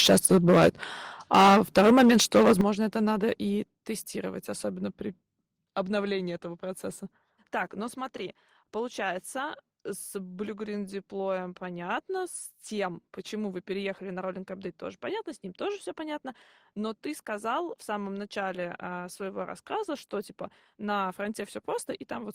часто забывают. А второй момент, что, возможно, это надо и тестировать, особенно при обновлении этого процесса. Так, ну смотри, получается, с Blue Green понятно, с тем, почему вы переехали на Роллинг Update, тоже понятно, с ним тоже все понятно, но ты сказал в самом начале а, своего рассказа, что типа на фронте все просто, и там вот,